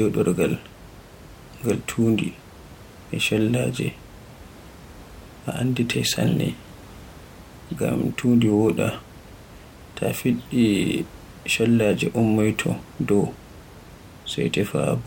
joɗorgal ngal tundi e chollaaje a annditai sanne, ngam tundi woɗa, ta fiɗɗi chollaaje ummoyto dow sai tefa